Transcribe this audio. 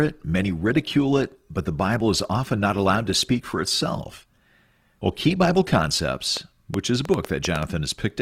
it, many ridicule it, but the Bible is often not allowed to speak for itself. Well, Key Bible Concepts, which is a book that Jonathan has picked